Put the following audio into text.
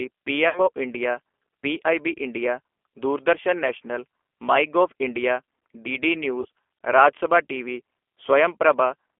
PMO India, PIB India, Doordarshan National, MyGov India, DD News, Rajya Sabha TV, Swayamprabha